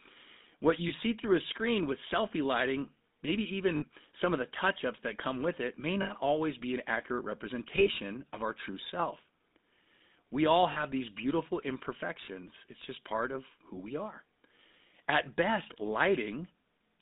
What you see through a screen with selfie lighting, maybe even some of the touch ups that come with it, may not always be an accurate representation of our true self. We all have these beautiful imperfections, it's just part of who we are. At best, lighting,